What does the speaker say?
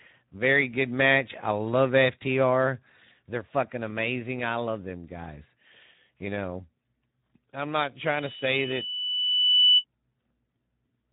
Very good match. I love FTR. They're fucking amazing. I love them guys. You know, I'm not trying to say that